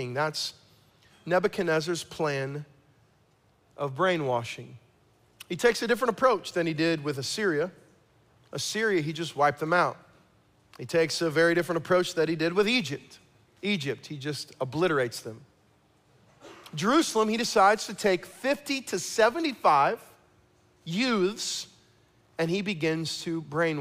That's Nebuchadnezzar's plan of brainwashing. He takes a different approach than he did with Assyria. Assyria, he just wiped them out. He takes a very different approach that he did with Egypt. Egypt, he just obliterates them. Jerusalem, he decides to take 50 to 75 youths and he begins to brainwash